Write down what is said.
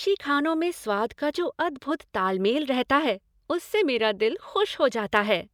खानों में स्वाद का जो अद्भुत ताल मेल रहता है, उससे मेरा दिल खुश हो जाता है।